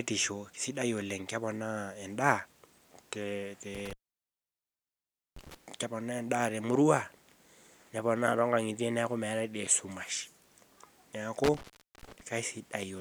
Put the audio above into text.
keretisho isidai oleng keponaa endaa te te keponaa endaa temurua neponaa tonkang'itie neeku meetae de esumash neeku kaisidai